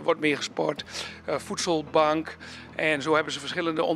wordt meegespoord, eh, voedselbank, en zo hebben ze verschillende